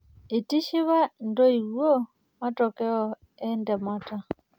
Eitishipa intoiwuo matokeo entemata.